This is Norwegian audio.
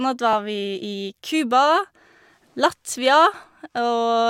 annet var vi i Cuba, Latvia, og